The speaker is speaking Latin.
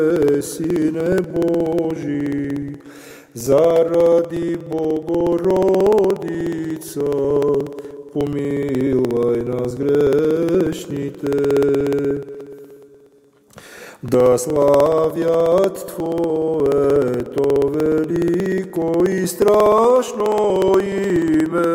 Sine Boži, zaradi Bogorodica, pomiluj nas grešnite. Да славят Твое то велико и страшно ime,